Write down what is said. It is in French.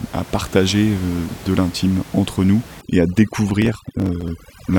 partager de l'intime entre nous et à découvrir